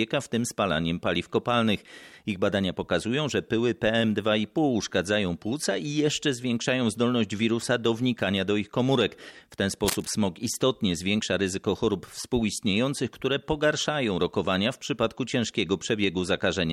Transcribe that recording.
w tym spalaniem paliw kopalnych. Ich badania pokazują, że pyły PM2,5 uszkadzają płuca i jeszcze zwiększają zdolność wirusa do wnikania do ich komórek. W ten sposób smog istotnie zwiększa ryzyko chorób współistniejących, które pogarszają rokowania w przypadku ciężkiego przebiegu zakażenia